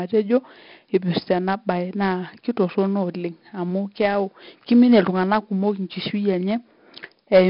atejo ipirta ena bae na kitorono oleng amu keiminie ltunganak kumok enkishui enye